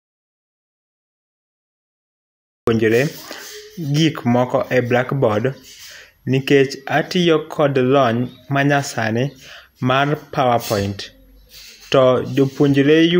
jopuonjre gik moko e blak bod, nikech atiyo kod lony manyasani mar power point.to jopuonjre